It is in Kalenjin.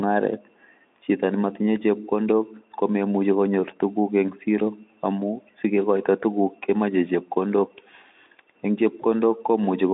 mungaret chito nematiye chepkondok komemuchi konyor tuguk eng siro amu sikekoito tuguk kemoche chepkondok eng chepkondok komuchi